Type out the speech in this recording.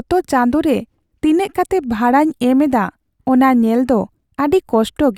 ᱡᱚᱛᱚ ᱪᱟᱸᱫᱳ ᱨᱮ ᱛᱤᱱᱟᱹᱜ ᱠᱟᱛᱮ ᱵᱷᱟᱲᱟᱧ ᱮᱢ ᱮᱫᱟ ᱚᱱᱟ ᱧᱮᱞ ᱫᱚ ᱟᱹᱰᱤ ᱠᱚᱥᱴᱚ